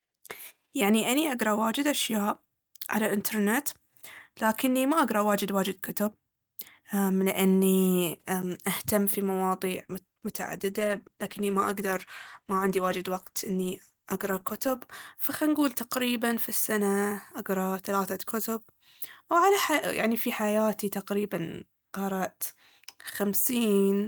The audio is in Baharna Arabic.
يعني اني اقرا واجد اشياء على الانترنت لكني ما اقرا واجد واجد كتب لأني اهتم في مواضيع متعددة لكني ما اقدر- ما عندي واجد وقت اني اقرا كتب. فخنقول تقريباً في السنة اقرا ثلاثة كتب وعلى- يعني في حياتي تقريباً قرأت خمسين،